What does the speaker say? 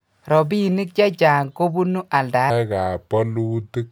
robinik chechang ko bunu aldaekab bolutik